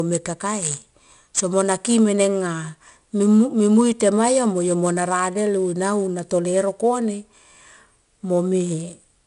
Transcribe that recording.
me kaka e somo na ke mene nga me mui tema yo mo yo mona radel oh na ho na to leuro kone mo me